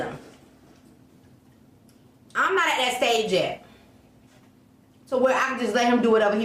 them. I'm not at that stage yet. So where I can just let him do whatever he